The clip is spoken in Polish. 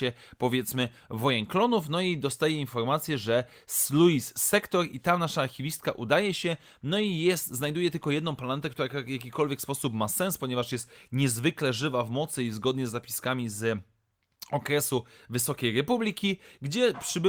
powiedzmy, wojen klonów. No i dostaje informację, że Sluis sektor i tam nasza archiwistka udaje się, no i jest, znajduje tylko jedną planetę, która w jakikolwiek sposób ma sens, ponieważ jest niezwykle żywa w mocy i zgodnie z zapiskami z okresu Wysokiej Republiki, gdzie przybywał